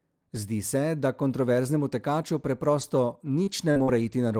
Zdi se, da kontroverznemu tekaču preprosto nič ne more iti